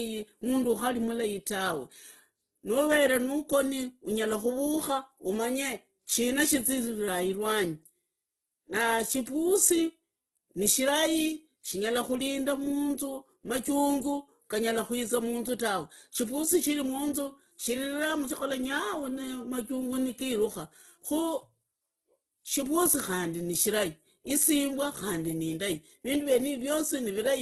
mundu ukari mulai tawe nuvere nugoni unyarahuruka umanye shina shijiriraa irwangi. Na shipusi nishirai shinyara karinda munzu majunguu ganyara kuzaa munzu tawe. shipusi shirilla munzu shihora nyau majungu nigiiruria. Shipusi khandi nishirai. isimbwa khandi nishira. vindu yiri vyosi nivirai